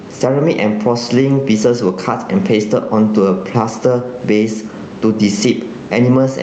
ceramic and porcelain pieces were cut and pasted onto a plaster base to animals